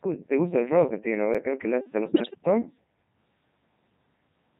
escu- te gusta el rock a ti, ¿no sea, creo que le haces a los Deftones.